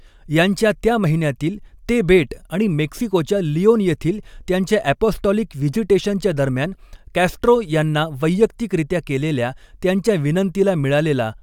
यांच्या त्या महिन्यातील ते बेट आणि मेक्सिकोच्या लिओन येथील त्यांच्या अपॉस्टॉलिक व्हिजिटेशनच्या दरम्यान कॅस्ट्रो यांना वैयक्तिकरीत्या केलेल्या त्यांच्या विनंतीला मिळालेला